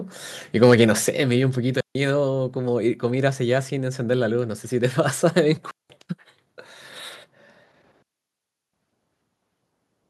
y como que no sé, me dio un poquito miedo como ir, como ir hacia allá sin encender la luz, no sé si te pasa de vez en cuando.